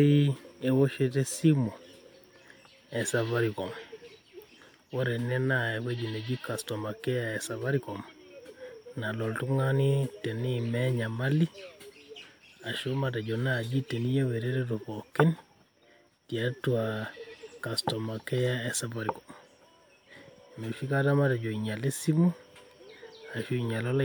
ewoshoto e simu e safaricom. Ore ene naa ewueji naji customer care e safaricom nalo oltung`ani teniima enyamali ashu matejo naaji teniyieu eretoto pookin tiatua customer care e safaricom. Enoshi kata matejo inyiale esimu ashu inyiale